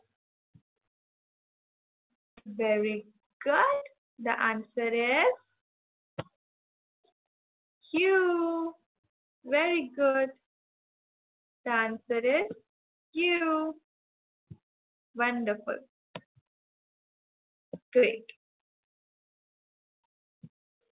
Very good. The answer is Hugh. Very good. The answer is you. Wonderful. Great.